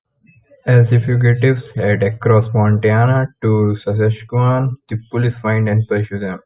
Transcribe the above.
As the fugitives head across Montana to Saskatchewan, the police find and pursue them.